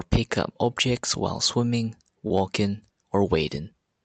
pick up objects while swimming, walking or wading.